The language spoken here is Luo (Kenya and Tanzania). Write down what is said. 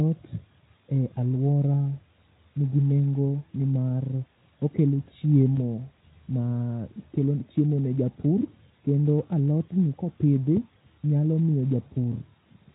alot e aluora nigi nengo ni mar okelo chiemo mar okelo chiemo ne japur kendo alot ni kopidhi nyalo miyo japur